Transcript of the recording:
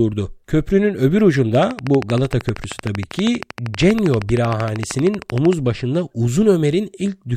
olurdu. Köprünün öbür ucunda bu Galata Köprüsü tabii ki Cenyo Birahanesi'nin omuz başında Uzun Ömer'in ilk